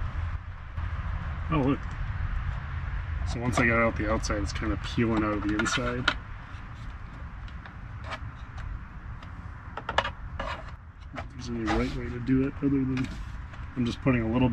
Oh look. So once I got out the outside, it's kind of peeling out of the inside. any right way to do it other than I'm just putting a little